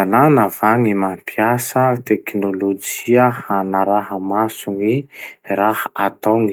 Ara-dalàna va gny mampiasa teknolojia hanaraha-maso gny raha ataon'ny